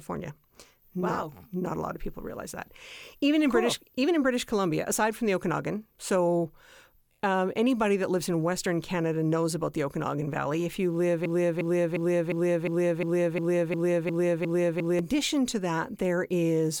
California. Wow, not, not a lot of people realize that. Even in cool. British, even in British Columbia, aside from the Okanagan, so um, anybody that lives in Western Canada knows about the Okanagan Valley. If you live addition to that, there is